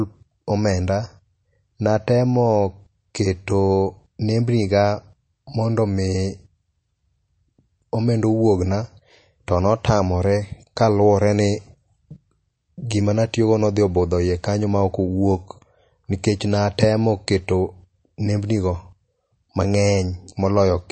omenda natemo keto nembni ga mondo mi omenda owuogna to notamore kaluwore ni gima natiyo go nodhi obudho iye kanyo ma ok owuok nikech natemo keto nembni go mang'eny